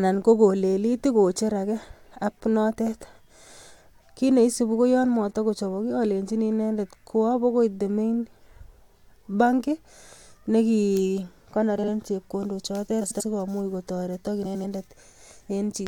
anan ko koleliit kocher age. Kit neisibu ko yon motokochobok olenyiink, inendet kwo bokoi the main bank nekikonooren chepkondook chotet asikomuch kotoretook inendet en